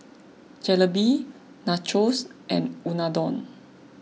Jalebi Nachos and Unadon